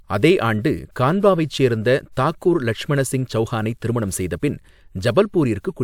அதே ஆண்டு கான்வாவைச் சோ்ந்த தாக்குர் லட்சுமண சிங் சௌஹானைத் திருமணம் செய்தபின் ஜபல்பூரிற்கு